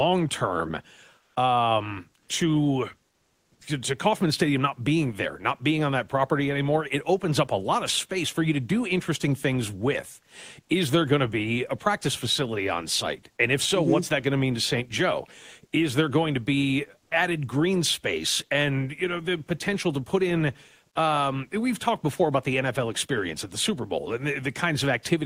long term um, to to Kauffman Stadium not being there, not being on that property anymore, it opens up a lot of space for you to do interesting things with. Is there going to be a practice facility on site? And if so, mm-hmm. what's that going to mean to St. Joe? Is there going to be added green space and you know the potential to put in um, we've talked before about the NFL experience at the Super Bowl and the, the kinds of activities